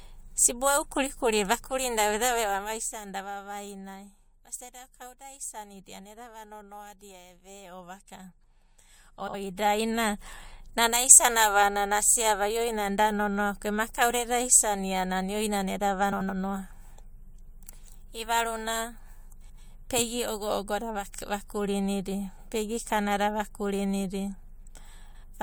Sibo'u e'u kurikuri da vakurinida eda ve'o a'ana vaisanida vavaina, vaisa aida'u o kauda eda isanida a'ana eda va noada e ve'o vaka. O idai i'ina nana aisanava a'ana da nonoa akava ko ema kauda eda isania a'ana ioinana eda vanonoa. I'ivaruna peigi ogo ogo da va kurinidia, peigi kanada va kurinidia.